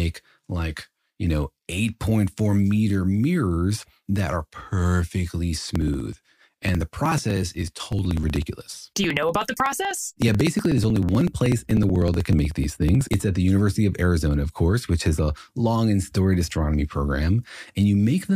make like you know, 8.4 meter mirrors that are perfectly smooth. And the process is totally ridiculous. Do you know about the process? Yeah, basically, there's only one place in the world that can make these things. It's at the University of Arizona, of course, which has a long and storied astronomy program. And you make